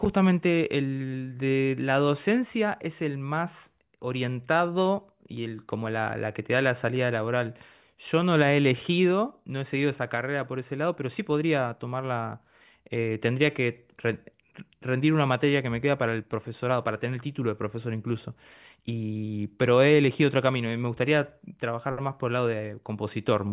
justamente el de la docencia es el más orientado y el como la, la que te da la salida laboral. Yo no la he elegido, no he seguido esa carrera por ese lado, pero sí podría tomarla, eh, tendría que re- rendir una materia que me queda para el profesorado, para tener el título de profesor incluso. Y, pero he elegido otro camino y me gustaría trabajar más por el lado de compositor